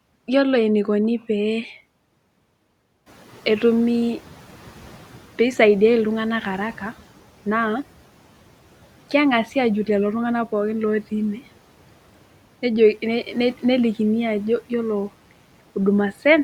Yiolo eniukoni pee etumi, pee isaidiay iltunganak araka naa kengasi ajut lelo tunganak pookin lotii ine nejokini , nelikini ajo yiolo huduma centre